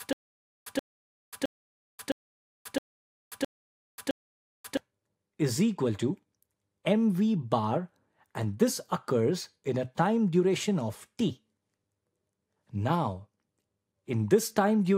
After is equal to mv bar and this occurs in a time duration of t. Now, in this time